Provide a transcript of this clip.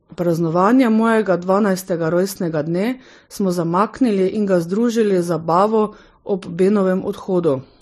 Praznovanje mojega dvanajstega rojstnega dne smo zamaknili in ga združili z zabavo ob Benovem odhodu.